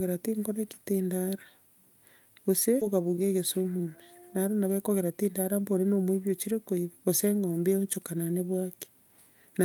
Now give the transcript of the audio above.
tinkore ki? Tindara. Gose, chibuga buge egesumu ime, naro nabo ekogera tindara mbore na omoibi ochire koiba, gose eng'ombe eonchokanane bwakia,